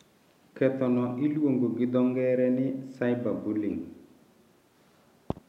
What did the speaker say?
Ketho no iluongo gi dho ngere ni 'cyber bullying'.